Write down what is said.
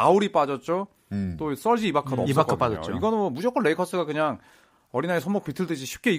라울이 빠졌죠. 음. 또 서지 이바카도 음, 이바카 빠졌죠. 이거는 뭐 무조건 레이커스가 그냥 어린아이 손목 비틀듯이 쉽게